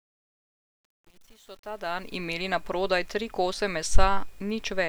V sosednji mesnici so ta dan imeli naprodaj tri kose mesa, nič